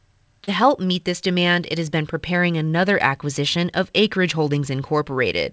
To help meet this demand, it has been preparing another acquisition of Acreage Holdings Incorporated.